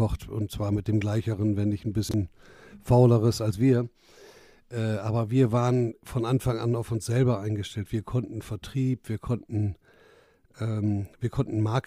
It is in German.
gekocht und zwar mit dem gleicheren, wenn nicht ein bisschen fauleres als wir. Äh, aber wir waren von Anfang an auf uns selber eingestellt. Wir konnten Vertrieb, wir konnten, ähm, wir konnten